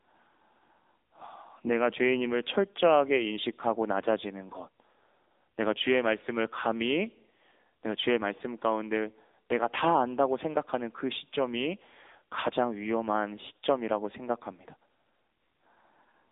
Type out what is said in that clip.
어, 내가 죄인임을 철저하게 인식하고 낮아지는 것. 내가 주의 말씀을 감히 내가 주의 말씀 가운데 내가 다 안다고 생각하는 그 시점이 가장 위험한 시점이라고 생각합니다.